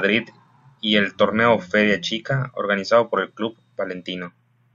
Madrid y el "Torneo Feria Chica" organizado por el Club Palentino.